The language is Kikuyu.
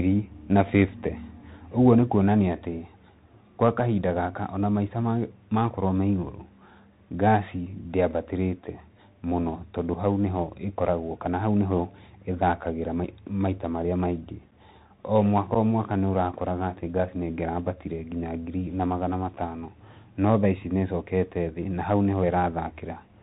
ngiri na fifty, ũguo nĩ kuonania atĩ gwa kahinda gaka ona maisha makorwo me igũrũ, ngaci ndĩambatĩrĩte mũno. Tondũ hau nĩho ĩkoragwo kana hau nĩho ĩthakagĩra maita marĩa maingĩ. O mwaka o mwaka nĩ ũrakoraga atĩ ngaci nĩ ĩngĩrambatire nginya ngiri na magana matano. No thaa ici nĩ ĩcokete thĩ na hau nĩho nĩho ĩrathakĩra.